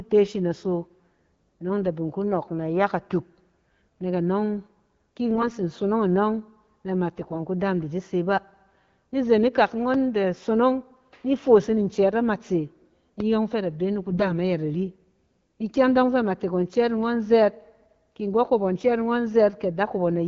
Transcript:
te ashi so, nɔng da bin ku nɔk nayak atuk. nɛk anɔng, ki ngɔn tsin wosong anɔng na amatek ngɔn, kudam da di se bá. Ni zen ikak, ngɔn da sonong ni fos yin ncɛɛt na matse, iyɔng fɛ da bɛ ni kudam ayɛt ari. ikyɛng ɔng fɛ amatek ngɔn cɛɛt ni ngɔn zɛɛt, ki nggɔ kop ngɔn cɛɛt ni ngɔn zɛɛt, kɛ ada kop ngɔn